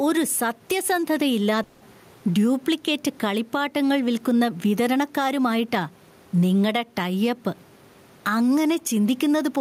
ഒരു സത്യസന്ധതയില്ലാത്ത, ഡ്യൂപ്ലിക്കേറ്റ് കളിപ്പാട്ടങ്ങൾ വിൽക്കുന്ന, വിതരണക്കാരുമായിട്ടാ നിങ്ങടെ ടൈ അപ്പ്! അങ്ങനെ ചിന്തിക്കുന്നത്